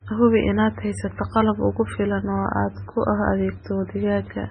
Hubi inaad haysato qalab kugu filan oo aad ugu adeegto digaagga.